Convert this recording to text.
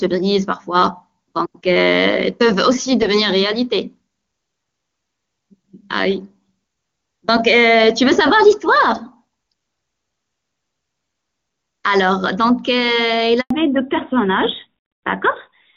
brisent parfois, donc euh, ils peuvent aussi devenir réalité. Ah oui. Donc, euh, tu veux savoir l'histoire? Alors, donc, euh, il avait deux personnages, d'accord?